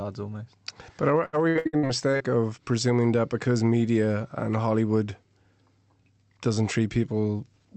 cards almost. But are, are we making a mistake of presuming that because media and Hollywood doesn't treat people